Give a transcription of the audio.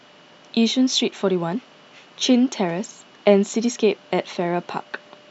Yishun Street forty one Chin Terrace and Cityscape at Farrer Park